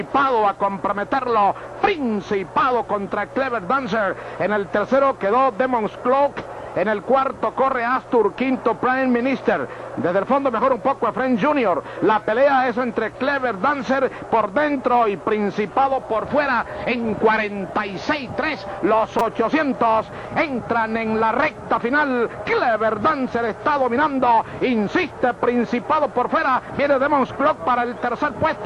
a comprometerlo. Principado contra Clever Dancer. En el tercero quedó Demons Clock en el cuarto corre Astur, quinto Prime Minister. Desde el fondo mejor un poco a Friend Junior. La pelea es entre Clever Dancer por dentro y Principado por fuera. En 46-3 los 800 entran en la recta final. Clever Dancer está dominando. Insiste Principado por fuera. Viene Demons Clock para el tercer puesto.